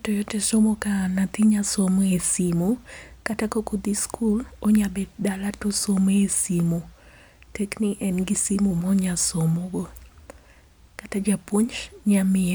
yot e somo, ka nyathi nyalo somo e simu kata ka ok odhi sikul, onyalo bet dala to osomo e simu, tek ni en gi simu mo nyalo somo go. To kata japuonj nyalo miye